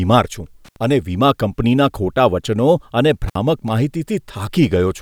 બીમાર છું અને વીમા કંપનીના ખોટા વચનો અને ભ્રામક માહિતીથી થાકી ગયો